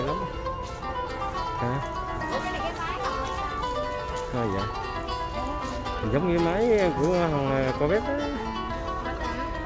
lắm hả thôi vậy giống như máy của ờ, thằng Corvette đó